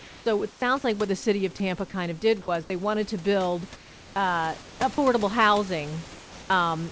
So it sounds like what the city of Tampa kind of did was they wanted to build uh, affordable housing, um,